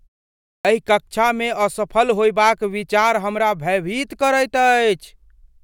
एहि कक्षामे असफल होयबाक विचार हमरा भयभीत करैत अछि।